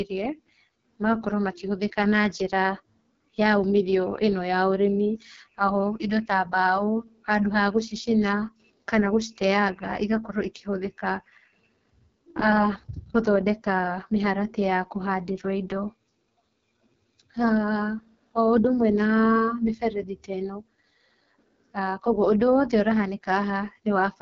magakorwo makĩhũthĩka na njĩra ya ũmithio ĩno ya ũrĩmi. Oho indo ta mbaũ handũ ha gũcicina kana gũciteanga, igakorwo ikahũthĩka aah gũthondeka mĩharatĩ ya kũhandĩrwo indo, aah o ũndũ ũmwe na mĩberethi ta ĩno, kogwo ũndũ wothe ũrahanĩka haha nĩ wa